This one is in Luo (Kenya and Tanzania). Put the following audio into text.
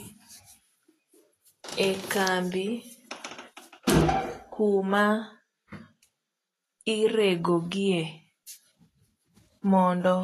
e kambi kuma iregogie mondo